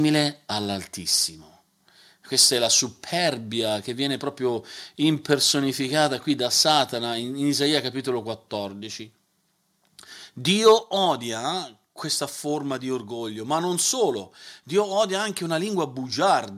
simile all'Altissimo. Questa è la superbia che viene proprio impersonificata qui da Satana in Isaia capitolo 14. Dio odia questa forma di orgoglio, ma non solo, Dio odia anche una lingua bugiarda.